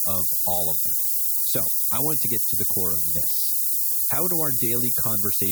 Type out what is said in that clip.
of all of them. So I want to get to the core of this. How do our daily conversations